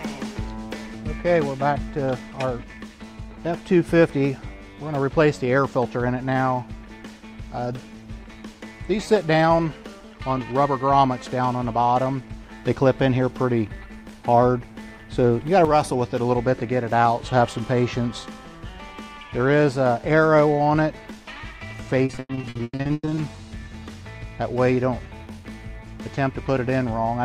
Okay, we're back to our F-250. We're gonna replace the air filter in it now. Uh, these sit down on rubber grommets down on the bottom. They clip in here pretty hard. So you gotta wrestle with it a little bit to get it out, so have some patience. There is a arrow on it facing the engine. That way you don't attempt to put it in wrong. I